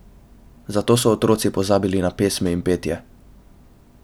Zato so otroci pozabili na pesmi in petje.